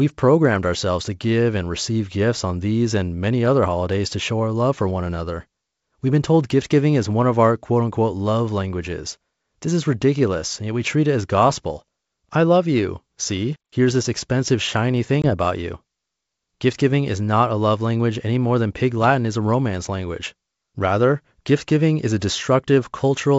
We've programmed ourselves to give and receive gifts on these and many other holidays to show our love for one another. We've been told gift giving is one of our quote unquote love languages. This is ridiculous, yet we treat it as gospel. I love you. See, here's this expensive, shiny thing I bought you. Gift giving is not a love language any more than Pig Latin is a romance language. Rather, Gift giving is a destructive cultural